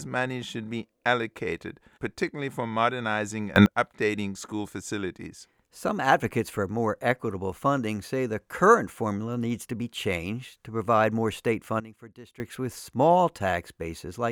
monies should be allocated, particularly for modernizing and updating school facilities. Some advocates for more equitable funding say the current formula needs to be changed to provide more state funding for districts with small tax bases like